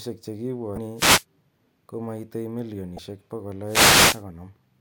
chekibwotyin komaitei milionishek bokol aeng ak konom.